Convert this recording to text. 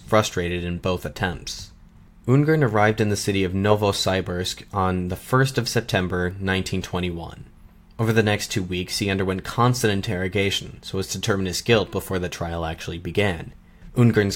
frustrated in both attempts. Ungern arrived in the city of Novosibirsk on the 1st of September 1921. Over the next two weeks, he underwent constant interrogation so as to determine his guilt before the trial actually began. Ungern's